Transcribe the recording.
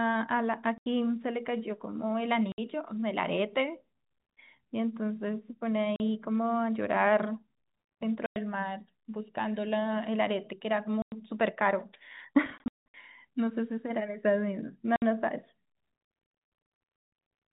a, a, la- a Kim se le cayó como el anillo, el arete, y entonces se pone ahí como a llorar. dentro del mar buscando la, el arete que era como súper caro. No sé si serán esas mismas. No, no sabes.